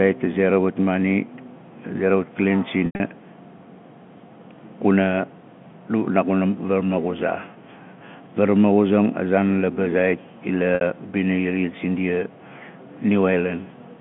saait a ze ra wat maani azera wat klen sina kuna nu- naaguna vara maxuz aa a varamaxuzang azaan laba zaait ila bina iriyat sindia niu aailan